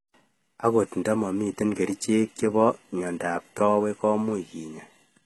Angot ndamamitei kerchek chepo miondap kawek, much kenya